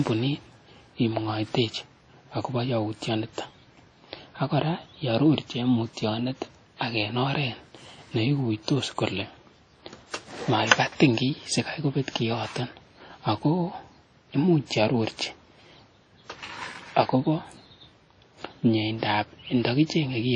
kompunit imuoitechi akobo youtuonito akora yo rutionet ak en oret neiguitos kole maibatin kiy sikaykopet koyoton ako imuch iarorchi akobo mieindap ndokichenye